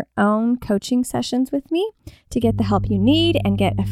own coaching sessions with me to get the help you need and get a